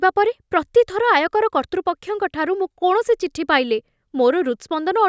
ପରେ, ପ୍ରତି ଥର ଆୟକର କର୍ତ୍ତୃପକ୍ଷଙ୍କ ଠାରୁ ମୁଁ କୌଣସି ଚିଠି ପାଇଲେ ମୋର ହୃତସ୍ପନ୍ଦନ